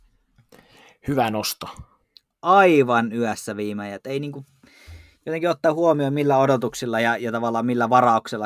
Hyvä nosto. Aivan yössä viime Ei niinku jotenkin ottaa huomioon, millä odotuksilla ja, ja tavallaan millä varauksella